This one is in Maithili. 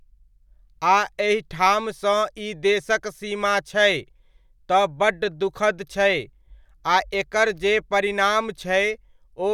आ एहिठामसँ ई देशक सीमा छै तऽ बड्ड दुःखद छै आ एकर जे परिणाम छै ओ